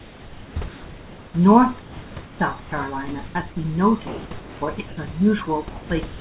North, South Carolina, has been noted for its unusual place